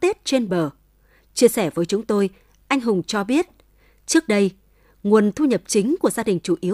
Tết trên bờ. Chia sẻ với chúng tôi, anh Hùng cho biết, trước đây, nguồn thu nhập chính của gia đình chủ yếu